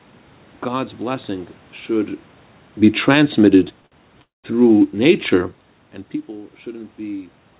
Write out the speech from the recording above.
God's blessing should be transmitted through nature and people shouldn't be